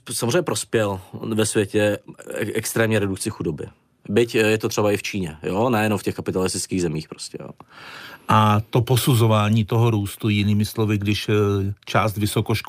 samozřejmě prospěl ve světě e-, extrémně redukci chudoby. Byť eh, je to třeba i v Číně, jo, nejenom v těch kapitalistických zemích prostě, jo. A to posuzování toho růstu, jinými slovy, když eh, část vysokoškoláků